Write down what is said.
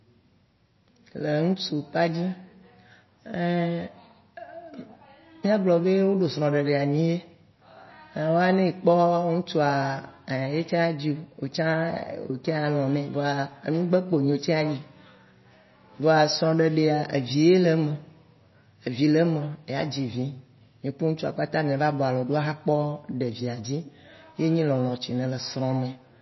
Le ŋtsu kpadzi, mìagblɔ be woɖo srɔ̃ɖeɖe anyi ye, nyawoa ne ekpɔ ŋtsua, yetsã adziwò, wò tsã alɔ̃ nɛ. Voa enugbe kpo enyo wò tsã ayi. Vɔa srɔ̃ɖeɖea, evi ye le eme, evi le eme, ya dzi vi, mì ku ŋtsua kpata mìava bɔ alɔ ɖo axɔ kpɔ via dzi, ye nyi lɔlɔ tsi ne le srɔ̃ me,